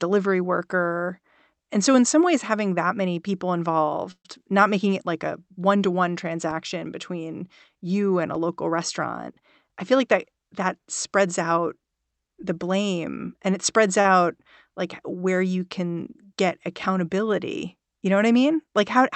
delivery worker and so, in some ways, having that many people involved, not making it like a one to one transaction between you and a local restaurant, I feel like that that spreads out the blame and it spreads out like where you can get accountability. You know what I mean? Like how